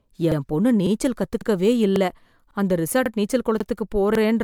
என் பொண்ணு நீச்சல் கத்துக்குவே இல்ல அந்த ரிசார்ட் நீச்சல் குளத்துக்குப் போறேன்றா